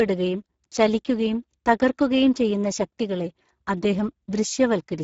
രൂപപ്പെടുകയും ചലിക്കുകയും തകർക്കുകയും ചെയ്യുന്ന ശക്തികളെ അദ്ദേഹം ദൃശ്യവൽക്കരിച്ചു.